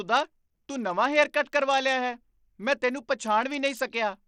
ਸੁਧਾ, ਤੂੰ ਨਵਾਂ hair cut ਕਰਵਾ ਲਿਆ ਹੈ! ਮੈਂ ਤੈਨੂੰ ਪਛਾਣ ਵੀ ਨਹੀਂ ਸਕਿਆ!